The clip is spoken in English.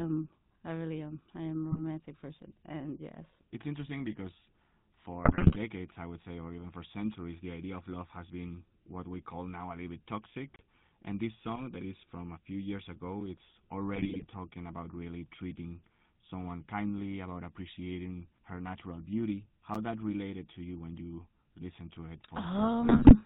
am. I really am. I am a romantic person, and yes. It's interesting because for decades, I would say, or even for centuries, the idea of love has been what we call now a little bit toxic. And this song that is from a few years ago, it's already talking about really treating someone kindly, about appreciating her natural beauty. How that related to you when you listened to it for the um, first time?